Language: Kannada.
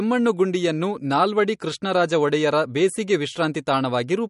ಕೆಮ್ಮಣ್ಣುಗುಂಡಿಯನ್ನು ನಾಲ್ವಡಿ ಕೃಷ್ಣರಾಜ ಒಡೆಯರ ಬೇಸಿಗೆ ವಿಶ್ರಾಂತಿ ತಾಣವಾಗಿ